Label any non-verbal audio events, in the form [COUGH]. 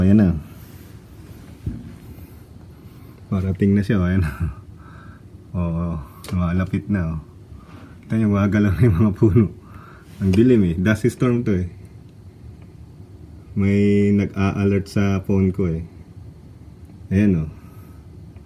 ayan na. Parating na siya, oh, ayan. [LAUGHS] Oo, oh, oh, oh, lumalapit na, oh. Kita nyo, waga lang yung mga puno. Ang dilim, eh. Dust storm to, eh. May nag-a-alert sa phone ko, eh. Ayan o. Oh.